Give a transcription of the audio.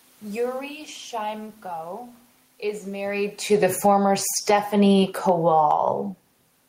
Yuri Shymko is married to the former Stephanie Kowal.